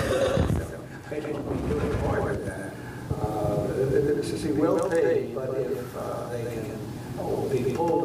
so I don't be doing more than that. Uh, they should be well paid, but if uh, they can be pulled